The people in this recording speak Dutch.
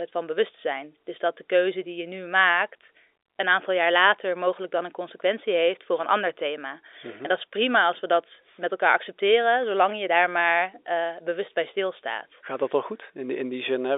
van bewust te zijn. Dus dat de keuze die je nu maakt, een aantal jaar later mogelijk dan een consequentie heeft voor een ander thema. Mhm. En dat is prima als we dat met elkaar accepteren, zolang je daar maar bewust bij stilstaat. Gaat dat al goed? In, die, in die zin, hè,